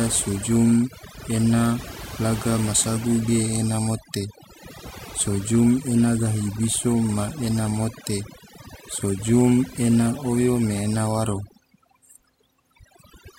so jum ena laga ma sagu ge ena mote, so jum ena gahi biso mai ena mote, so jum ena oyo mai ena waro.